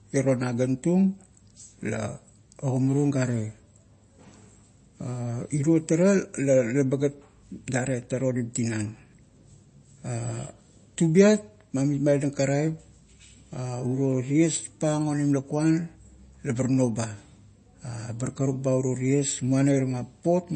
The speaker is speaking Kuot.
Iro nagantung la ogimarung gare, irio tara la, laba gat gare tara onim tinan tubiat ma mitmaidang karaip, uro tiespang onim lakuan, labar noba. bar karuk ba o uro ties muana irama papot